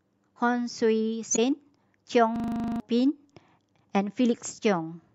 Hon Sui Sen Cheong Pieng and Felix Cheong